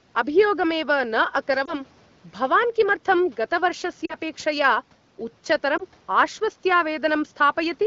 अभियोगमेव न अकरवम्, भवान् किमर्थं गतवर्षस्य अपेक्षया उच्चतरम् आश्वस्त्यावेदनं स्थापयति?